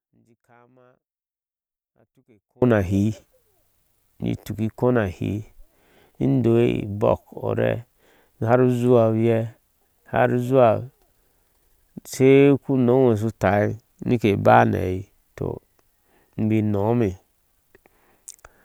inji kama a tuke e khooh na hii in tuke ekhooh na hiiin dai ebook oree har zuwa iyee har zuwa sai unonge taye toh inbin